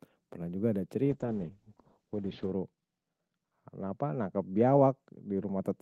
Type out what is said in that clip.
Pernah juga ada cerita nih, gue disuruh kenapa nangkep biawak di rumah